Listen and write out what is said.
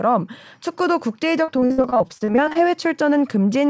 축구도 국제적 동의서가 없으면 해외 출전은 금지인